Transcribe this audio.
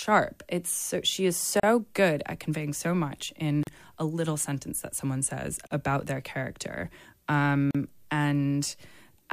sharp. It's so, she is so good at conveying so much in a little sentence that someone says about their character, um, and